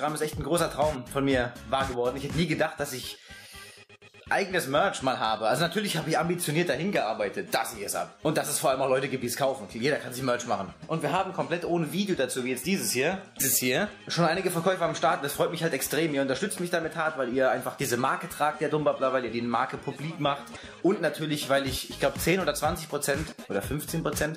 ist echt ein großer Traum von mir wahr geworden. Ich hätte nie gedacht, dass ich eigenes Merch mal habe. Also natürlich habe ich ambitioniert dahin gearbeitet, dass ich es habe. Und dass es vor allem auch Leute gibt, die es kaufen. Jeder kann sich Merch machen. Und wir haben komplett ohne Video dazu, wie jetzt dieses hier, dieses hier, schon einige Verkäufer am Start. Das freut mich halt extrem. Ihr unterstützt mich damit hart, weil ihr einfach diese Marke tragt, der Dumbabla, weil ihr die Marke publik macht. Und natürlich, weil ich, ich glaube, 10 oder 20 Prozent oder 15 Prozent